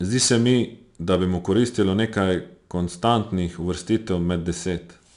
Zdi se mi, da bi mu koristilo nekaj konstantnih uvrstitev med deset.